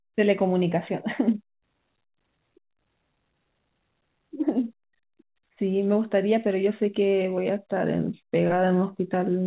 telecomunicación. Sí, me gustaría, pero yo sé que voy a estar en- pegada en un hospital